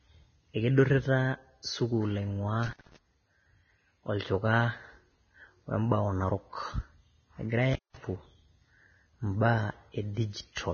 ekeidurita sukuul aing'uaa enchukaa embao narok, egirae aapuo imbaa e digital